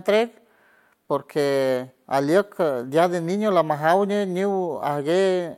entrega porque ajlieck dia del niño lamajaw ñe ñiw ñiw ajgue